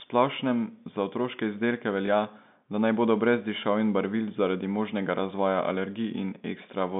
splošnem za otroške izdelke velja, da naj bodo brez dišav in barvil zaradi možnega razvoja alergij in ekstra